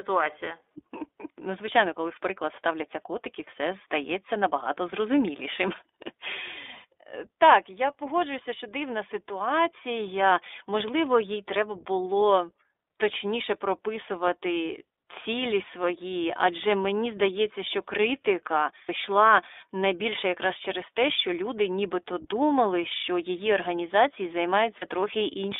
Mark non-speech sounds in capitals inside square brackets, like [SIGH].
ситуація. Ну, звичайно, коли в приклад ставляться котики, все здається набагато зрозумілішим. [LAUGHS] Так, я погоджуюся, що дивна ситуація, можливо, їй треба було точніше прописувати цілі свої, адже мені здається, що критика йшла найбільше якраз через те, що люди нібито думали, що її організації займаються трохи іншими